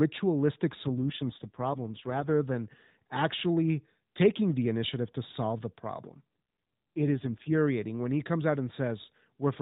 ritualistic solutions to problems rather than actually taking the initiative to solve the problem it is infuriating when he comes out and says, We're